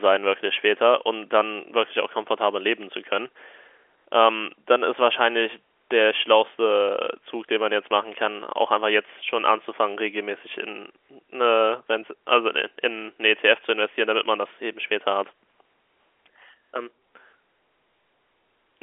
sein wirklich später und dann wirklich auch komfortabel leben zu können, ähm, dann ist wahrscheinlich der schlauste Zug, den man jetzt machen kann, auch einfach jetzt schon anzufangen, regelmäßig in eine Rente, also in, in einen ETF zu investieren, damit man das eben später hat. Ähm,